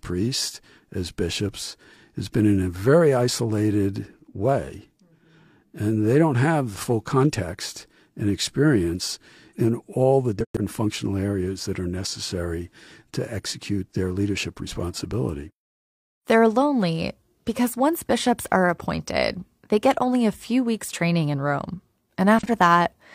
priests, as bishops, has been in a very isolated way. And they don't have the full context and experience in all the different functional areas that are necessary to execute their leadership responsibility. They're lonely because once bishops are appointed, they get only a few weeks training in Rome. And after that,